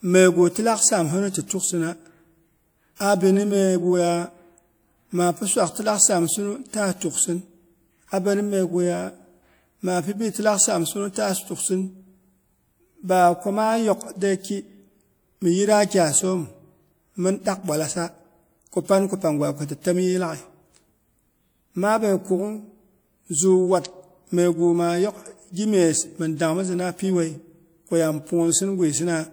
Megu tilak saam hinu ti tukhina abini meguya maapi swag tilak saam hinu taa tuksin abini meguya maapi bi tilak saam hinu taa tuksin ba ko maa yok de ki mi yina gyasom min dak bwalasa ko panko pangwa ko ti temyi laghai. Maabe kuk'gh zuuwat megu maa yok gimyes min danmɨzɨna piwuci ko ya mi punghulsin gwisina